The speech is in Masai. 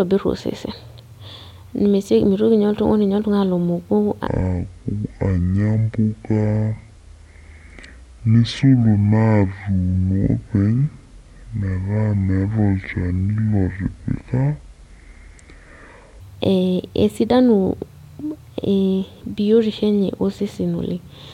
osesen. Mitoki nye ore nye oltung'ani lomoku aku anya mpuka, nisul inatuuno openy metaa meeta olchani lotipika, esidanu biotisho enye osesen oleng.